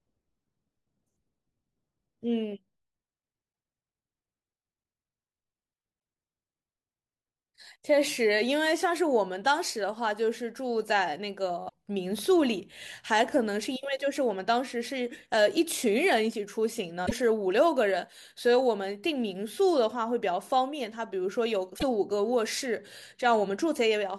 嗯。确实，因为像是我们当时的话，就是住在那个民宿里，还可能是因为就是我们当时是呃一群人一起出行呢，是五六个人，所以我们订民宿的话会比较方便。它比如说有五个卧室，这样我们住起来也比较